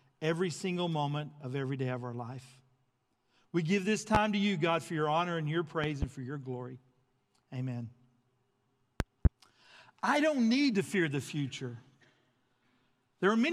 every single moment of every day of our life. We give this time to you, God, for your honor and your praise and for your glory. Amen. I don't need to fear the future. There are many